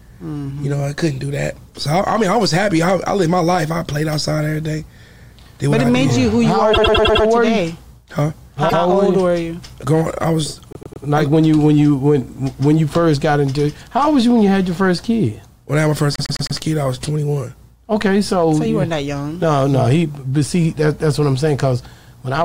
Mm-hmm. You know, I couldn't do that. So I, I mean, I was happy. I, I, lived my life. I played outside every day. Did but it I made did. you who you How are today. You? Huh? How, how old, were you? I was like when you when you when when you first got into. How old was you when you had your first kid? When I had my first kid, I was twenty one. Okay, so so you yeah. weren't that young. No, no. He, but see, that, that's what I'm saying. Cause when I